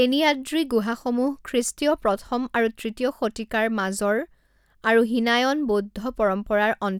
লেনিয়াদ্ৰী গুহাসমূহ খ্ৰীষ্ট্ৰীয় প্ৰথম আৰু তৃতীয় শতিকাৰ মাজৰ আৰু হীনায়ন বৌদ্ধ পৰম্পৰাৰ